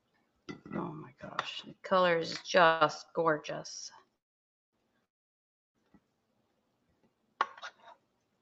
Oh my gosh, the color is just gorgeous.